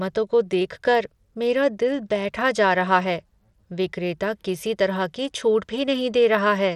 कीमतों को देख कर मेरा दिल बैठा जा रहा है। विक्रेता किसी तरह की छूट भी नहीं दे रहा है।